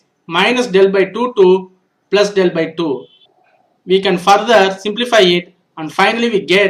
minus del by 2 to plus del by 2. We can further simplify it and finally we get